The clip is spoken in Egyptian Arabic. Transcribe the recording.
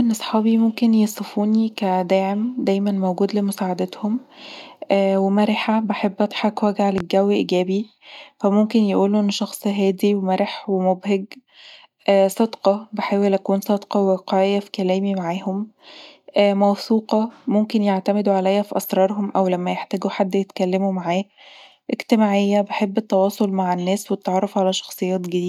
ان صحابي ممكن يصفوني كداعم دايمًا موجود لمساعدتهم مرحة بحب أضحك وأجعل الجو إيجابي، فممكن يقولوا إني شخص هادي ومرح ومبهج. صادقه، بحاول اكون صادقه وواقعيه في كلامي معاهم، موثوقه، ممكن يعتمدوا عليا في اسرارهم او لما يحتاجوا حد يتكلموا معاه، اجتماعيه، بحب التواصل مع الناس والتعرف علي شخصيات جديده